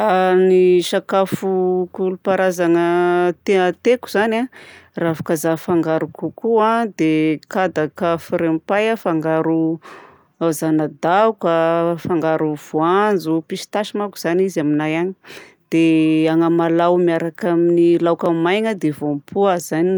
Ny sakafo kolom-paharazana tena tiako izany a ravi-kazà fangaro kokoho a, dia kadaka frempay a fangaro zana-daoka a fangaro voanjo pistache mako zany izy aminahy any dia anamalaho miaraka amin'ny laoka maina dia voampoa. Izany